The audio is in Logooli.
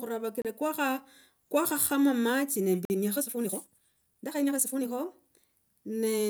khurovakira kwakha, kwakha, khama matsi nembiniakho sifunikho, ndakhayiniakho sifunikho ne